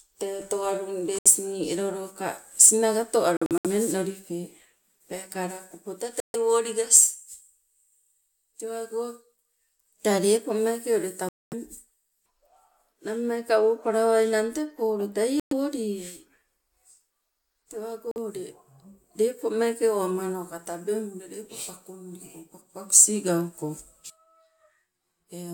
tee oto walung lesi nii elo loo ka sinagato aloma melinolipe, peekala okopo tee woligas tewago tee lepo meeke tabeng. Nammeeka woopala wainang tee polo teie wolieai, tewago ule lepo meeke owamanoka tabeng lepo pakundiko pakupakusi gauko eu,